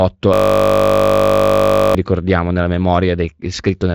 ricordiamo nella memoria, dei, scritto nella